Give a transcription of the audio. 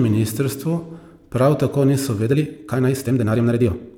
ministrstvu prav tako niso vedeli, kaj naj s tem denarjem naredijo.